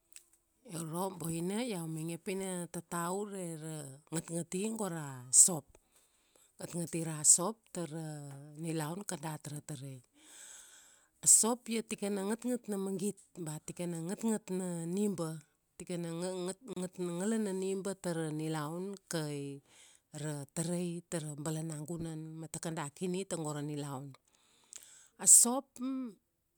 Iau ro boina, iau mainge pi ina tata ure ra, ngatnagti go ra sop. Ngatngati ra sop tara nilaun kacat ra tarai. A sop ia tikana ngatngat na magit, ba tikana ngatngat na niba. Tikana ngat, ngalana niga tara nilaun kai, ra tarai tara balanagunan ma takada kini tago ra nilaun. A sop,